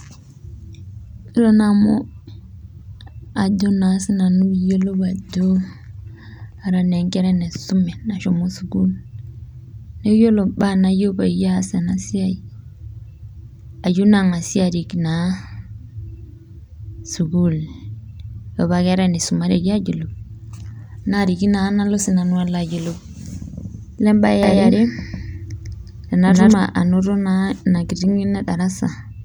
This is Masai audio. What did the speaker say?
Yiolo naa amu ajo sii nanu pe iyiolou ajo kara naa enkerai naisume nashomo naa sukul ,neeku yiolo mbaa nayieu nayiolou pee atumoki ataasa ena siai ,ayieu naangasi arik naa sukul ,ore paa keeta enaisumareki ayiolou ,naariki naa nalo sii nanu alo ayiolou ,yiolo embae eare tenatum naa ina kiti ngeno edarasa